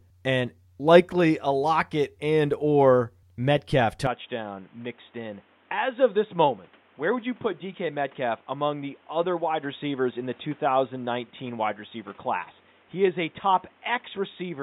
and likely a Lockett and or Metcalf touchdown mixed in. As of this moment, where would you put DK Metcalf among the other wide receivers in the 2019 wide receiver class? He is a top X receiver